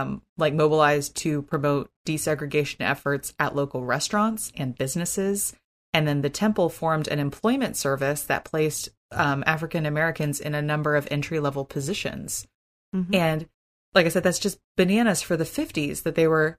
um, like mobilized to promote desegregation efforts at local restaurants and businesses. And then the temple formed an employment service that placed um, African Americans in a number of entry level positions Mm-hmm. And like I said, that's just bananas for the 50s that they were